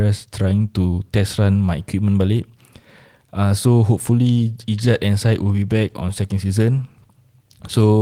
just trying to test run my equipment balik uh, so hopefully Ijat and Syed will be back on second season so